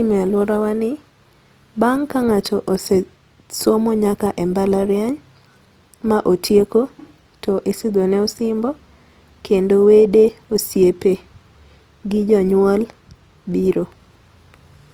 e aluorawa ni bang' ka ng'ato ose somo nyaka e mbalariany ma otieko to isidho ne osimbo kendo wede, osiepe gi jonyuol biro.